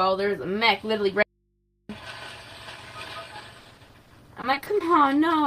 while there's a mech literally right I'm like, come on,